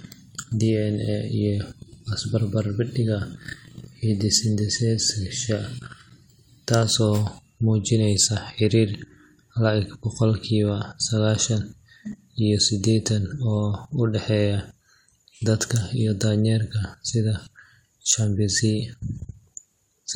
DNA, iyo isbarbardhigga hiddo-sideyaasha taasoo muujinaysa xiriir la’eg boqolkiiba sagaashan iyo siddeed oo u dhexeeya dadka iyo daanyeerka sida chimpanzee. Si